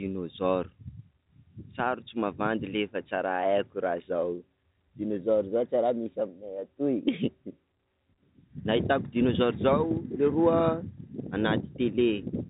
dinosaur, sarotry mavandy ley fa tsy raha haiko raha zao, dinosaure zao tsy raha misy aminay atoy nahitako dinosaure zao leroa anaty tele